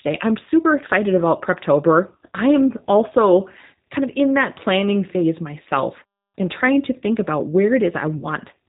today. I'm super excited about Preptober. I am also kind of in that planning phase myself and trying to think about where it is I want